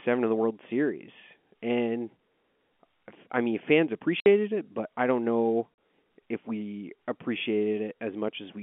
7 of the World Series. And I mean, fans appreciated it, but I don't know if we appreciated it as much as we